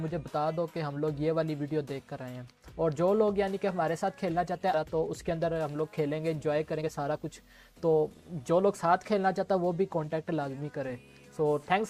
मुझे बता दो कि हम लोग ये वाली वीडियो देख कर रहे हैं और जो लोग यानी कि हमारे साथ खेलना चाहते हैं तो उसके अंदर हम लोग खेलेंगे इंजॉय करेंगे सारा कुछ तो जो लोग साथ खेलना चाहता है वो भी कॉन्टैक्ट लाजमी करें सो थैंक्स